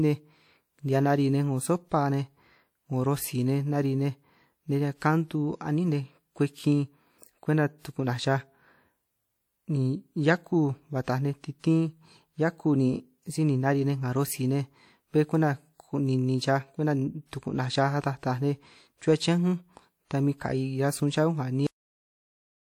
nej hiaj nari' nej 'ngo sopa nej 'ngo rosi nej nari nej riñan nej kantu a'nín nej kwej kin, kwenta tukunaj xaj ni hiakuj ba taaj nej titín hiakuj ni síj ni nari nej nga rosi nej, bé kwenta ninin chaj bé kwenta tukunaj chaj ataj taaj nej chuhua chiñán únj, ta min ka'i rasun cha únj nga nihia